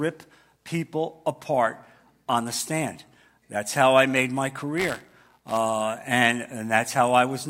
rip people apart on the stand. That's how I made my career, uh, and, and that's how I was